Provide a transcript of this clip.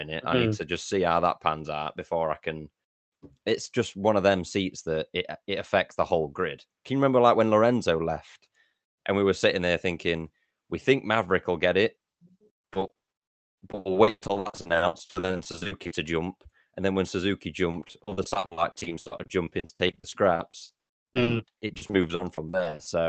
minute. I mm-hmm. need to just see how that pans out before I can. It's just one of them seats that it, it affects the whole grid. Can you remember like when Lorenzo left and we were sitting there thinking, we think Maverick will get it, but but we'll wait until that's announced for then Suzuki to jump. And then when Suzuki jumped, other satellite teams started jumping to take the scraps mm. it just moves on from there. So